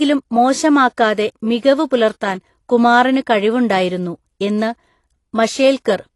മോശമാക്കാതെ മികവ് പുലർത്താൻ കുമാറിന് കഴിവുണ്ടായിരുന്നു, എന്ന് മഷേൽക്കർ